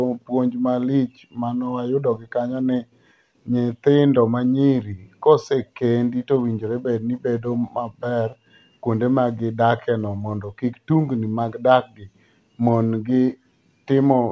puonj malich manewayudo gi kanyo ni nyithindo manyiri kosekendi, to owinjore bedo ni bedo maber kwonde magidake no, mondo kik tungni mag dak gi, mon gi timo